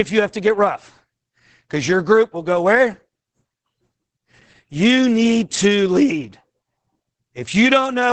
if you have to get rough, because your group will go where? You need to lead. If you don't know